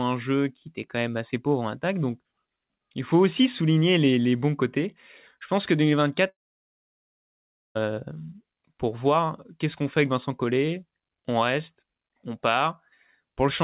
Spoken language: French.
un jeu qui était quand même assez pauvre en attaque. Donc, il faut aussi souligner les, bons côtés. Je pense que 2024, euh, pour voir qu'est-ce qu'on fait avec Vincent Collet. On reste, on part. Pour le